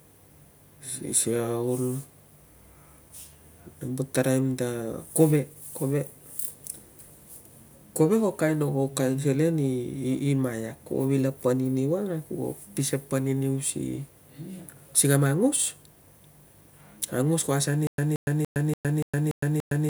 siaul, nempo taraim ta kove, kove. Kove ko kain, ko kain selen i, i maiak. Ku vil a pan i niu ang a ku pis a pan i niu ang si kam angus. Angus ko asan i